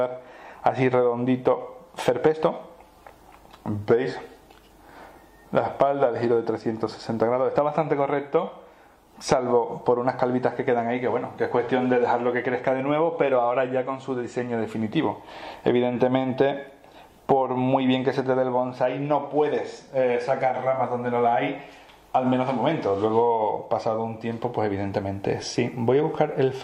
quedar así redondito, ferpesto ¿Veis? la espalda el giro de 360 grados. Está bastante correcto, salvo por unas calvitas que quedan ahí, que bueno, que es cuestión de dejarlo que crezca de nuevo, pero ahora ya con su diseño definitivo. Evidentemente, por muy bien que se te dé el bonsai, no puedes eh, sacar ramas donde no la hay, al menos de momento. Luego, pasado un tiempo, pues evidentemente sí. Voy a buscar el